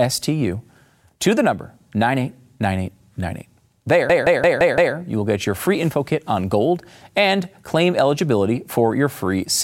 S T U, to the number 989898. There, you will get your free info kit on gold and claim eligibility for your free